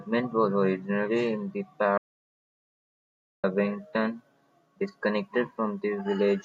was originally in the parish Evington, disconnected from the village